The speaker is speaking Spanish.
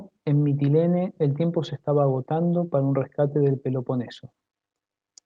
en Mitilene el tiempo se estaba agotando para un rescate del Peloponeso.